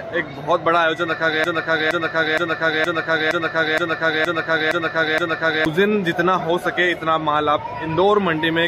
एक बहुत बड़ा आयोजन रखा गया उस दिन जितना हो सके इतना माल आप इंदौर मंडी में